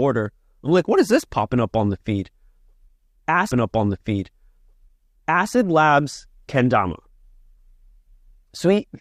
Border. I'm like, what is this popping up on the feed? Acid Labs Kendama. Sweet.